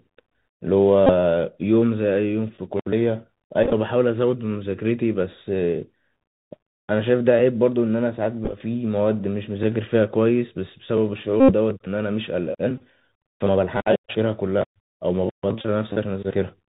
اللي هو يوم زي أي يوم في الكلية أيوة بحاول أزود من مذاكرتي بس آه، أنا شايف ده عيب برضو إن أنا ساعات بيبقى فيه مواد مش مذاكر فيها كويس بس بسبب الشعور دوت إن أنا مش قلقان فما بلحقش أذاكرها كلها أو ما بفضلش على نفسي عشان أذاكرها